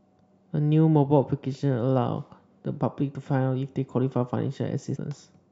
a new mobile application allow the public to find out if they qualify for financial assistance